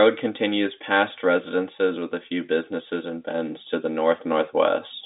road continues past residences with a few businesses and bends to the north-northwest.